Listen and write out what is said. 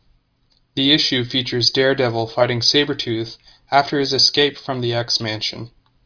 The issue features Daredevil fighting Sabretooth after his escape from the X-Mansion.